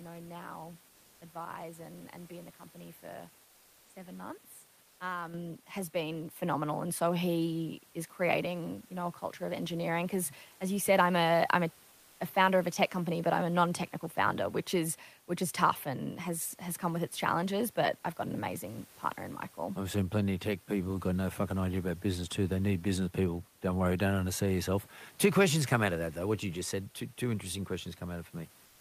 know, now advise and and be in the company for seven months um, has been phenomenal. And so he is creating, you know, a culture of engineering. Because as you said, I'm a I'm a, a founder of a tech company, but I'm a non-technical founder, which is which is tough and has has come with its challenges. But I've got an amazing partner in Michael. I've seen plenty of tech people who've got no fucking idea about business too. They need business people. Don't worry, don't undersell yourself. Two questions come out of that though. What you just said, two, two interesting questions come out of for me.